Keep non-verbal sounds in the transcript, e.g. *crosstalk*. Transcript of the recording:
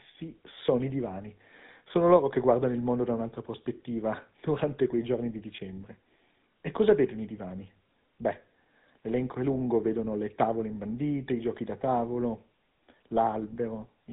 sono i divani. Sono loro che guardano il mondo da un'altra prospettiva *laughs* durante quei giorni di dicembre. E cosa vedono i divani? Beh, l'elenco è lungo, vedono le tavole imbandite, i giochi da tavolo, l'albero, i